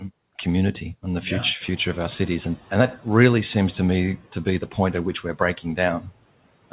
community, and the future yeah. future of our cities, and and that really seems to me to be the point at which we're breaking down